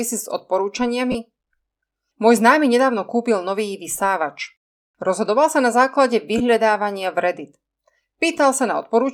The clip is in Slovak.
s odporúčaniami? Môj známy nedávno kúpil nový vysávač. Rozhodoval sa na základe vyhľadávania v Reddit. Pýtal sa na